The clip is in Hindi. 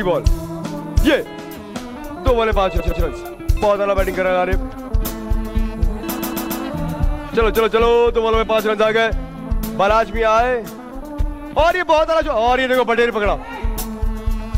बॉल ये दो बॉले पांच रन बहुत अला बैटिंग कर रहा चलो चलो चलो दो बॉलों में पांच रन आ गए बलाज भी आए और ये बहुत अला और ये देखो बटेर पकड़ा